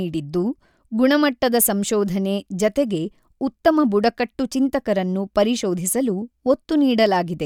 ನೀಡಿದ್ದು, ಗುಣಮಟ್ಟದ ಸಂಶೋಧನೆ ಜತೆಗೆ ಉತ್ತಮ ಬುಡಕಟ್ಟು ಚಿಂತಕರನ್ನು ಪರಿಶೋಧಿಸಲು ಒತ್ತು ನೀಡಲಾಗಿದೆ.